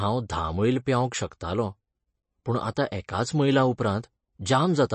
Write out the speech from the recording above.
हांव धा मैल पेंवंक शकतालों पूण आतां एकाच मैलां उपरांत जाम जातां